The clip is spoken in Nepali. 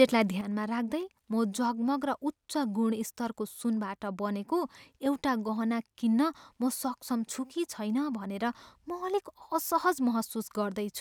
बजेटलाई ध्यानमा राख्दै, म जगमग र उच्च गुणस्तरको सुनबाट बनेको एउटा गहना किन्न म सक्षम छु कि छैन भनेर म अलिक असहज महसुस गर्दैछु।